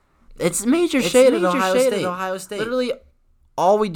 It's major shade at Ohio State. Literally, all we